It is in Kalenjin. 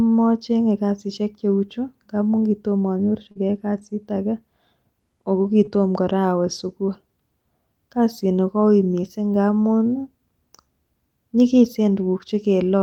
ocheng'e kasishek cheu chu ngamun kitomanyorjige kasit age ago kitomo kora awe sugul. Kasini kouiy mising ngamun ii nyegisen tuguk che keloe